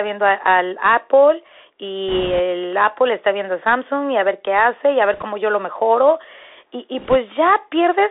viendo al Apple y el Apple está viendo a Samsung y a ver qué hace y a ver cómo yo lo mejoro. Y, pues ya pierdes